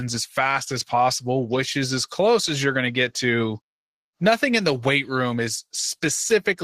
as fast as possible, which is as close as you're going to get to. Nothing in the weight room is specifically